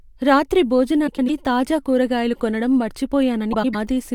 రాత్రి భోజనానికి తాజా కూరగాయలు కొనడం మర్చిపోయానని బాధేసింది.